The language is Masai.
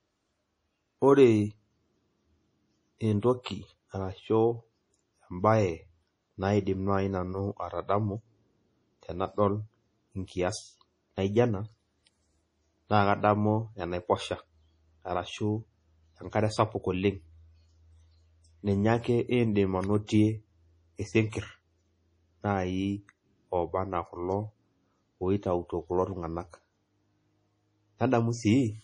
Ore entoki arashu ebae naidim nai nanu atadamu tenadol enkias naijo ena, naa kadamu enaiposha. Arashu enkare sapuk oleng. Ninye ake iidim anotie isinkirr nai oba enaa kulo oitauto kulo tung'anak. Nadamu si